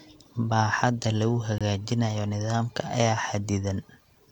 Baaxadda lagu hagaajinayo nidaamka ayaa xaddidan.